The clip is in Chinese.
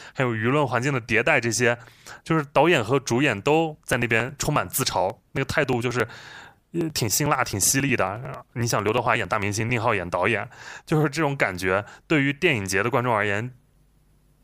还有舆论环境的迭代，这些就是导演和主演都在那边充满自嘲，那个态度就是，也挺辛辣、挺犀利的。你想刘德华演大明星，宁浩演导演，就是这种感觉，对于电影节的观众而言。